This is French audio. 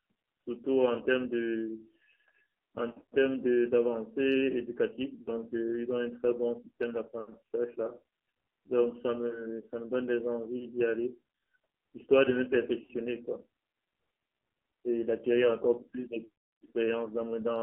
surtout en termes de, en termes de, d'avancée éducative. Donc, euh, ils ont un très bon système d'apprentissage là. Donc, ça me, ça me donne des envies d'y aller, histoire de me perfectionner, quoi, et d'acquérir encore plus d'expérience dans, mon- dans,